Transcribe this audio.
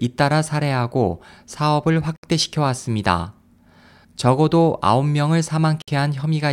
잇따라 살해하고 사업을 확대시켜 왔습니다. 적어도 9명을 사망케 한 혐의가